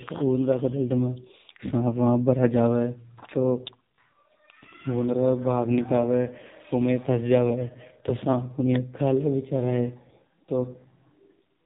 अंद्रा का डल्ड में सांप वाप भरा जावे। तू ऊंद्रा भाग नि पावे उमई फंस जावे, ऊन्द्रा ये सांप खा जावे । तो